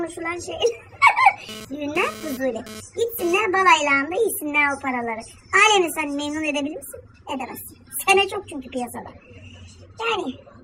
konuşulan şeyler. Ürünler fuzuli. Gitsinler balaylarında yesinler o paraları. Aileni sen memnun edebilir misin? Edemezsin. Sene çok çünkü piyasada. Yani